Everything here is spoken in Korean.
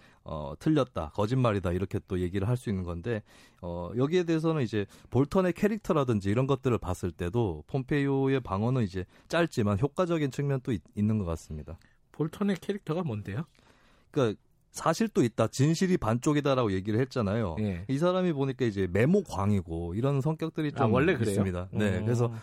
어 틀렸다. 거짓말이다. 이렇게 또 얘기를 할 수 있는 건데 어 여기에 대해서는 이제 볼턴의 캐릭터라든지 이런 것들을 봤을 때도 폼페이오의 방어는 이제 짧지만 효과적인 측면도 있, 는것 같습니다. 볼턴의 캐릭터가 뭔데요? 그러니까 사실도 있다, 진실이 반쪽이다라고 얘기를 했잖아요. 예. 이 사람이 보니까 이제 메모광이고 이런 성격들이 아, 좀 아, 원래 있습니다. 그래요? 네, 오. 음. 그래서